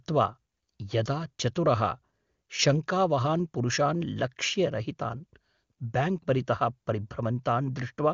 गत्वा यदा चतुरः शङ्कावहान् पुरुषान् लक्ष्यरहितान् ब्याङ्क् परितः परिभ्रमन्तान् दृष्ट्वा